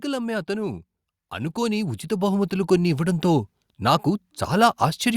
అమ్మే అతను, అనుకోని ఉచిత బహుమతులు కొన్ని ఇవ్వడంతో నాకు చాలా